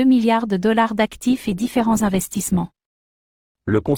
milliards de dollars d'actifs et différents investissements. Le